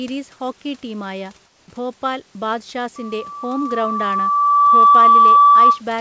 series hockey ടീമായ ഭോപ്പാൽ ബാദ്ഷാസിൻ്റെ home ഗ്രൗണ്ടാണ് ഭോപ്പാലിലെ ഐഷ്ബാഗ്